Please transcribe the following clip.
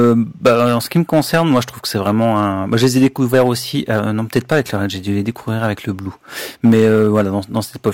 bah, En ce qui me concerne, moi je trouve que c'est vraiment un. Moi, je les ai découverts aussi, euh, non peut-être pas avec le Red, j'ai dû les découvrir avec le Blue. Mais euh, voilà, dans, cette